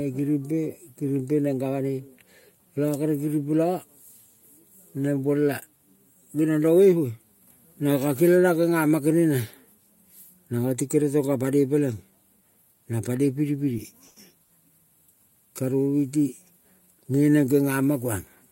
kirimpe, kirimpe neng ka banoi kola kirimpe la neng bola geniong rong moe vei nanga kakelang kengama kengene. Nanga ti kere tongka panoi peleng nang panoi pili pili karouti geneng kengama,